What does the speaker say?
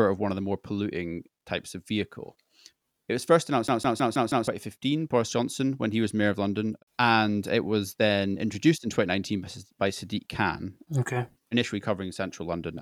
of one of the more polluting types of vehicle. It was first announced 2015, Boris Johnson, when he was Mayor of London, and it was then introduced in 2019 by Sadiq Khan. Okay. Initially covering central London